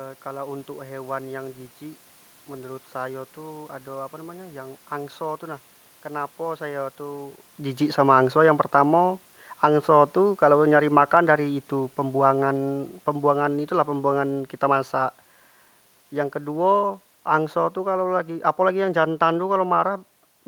kalo untuk hewan yang jijik menurut sayo tu ado apo namo nyo tu, angso tu nah, kenapo sayo tu jijik samo angso, kareno yang pertamo angso tu kalau nyari makan tu dari itu pembuangan pembuangan itu lah pembuangan kito masak, yang keduo angso tu kalau lagi apo lagi kalau yang jantan tu kalau lagi marah